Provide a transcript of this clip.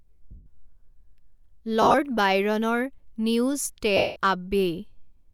lord বায়ৰণৰ Newstead Abbey